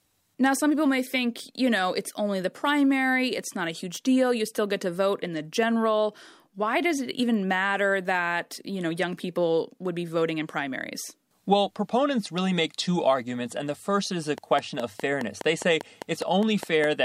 Now, some people may think, you know, it's only the primary, it's not a huge deal, you still get to vote in the general. Why does it even matter that, you know, young people would be voting in primaries? Well, proponents really make two arguments, and the first is a question of fairness. They say it's only fair that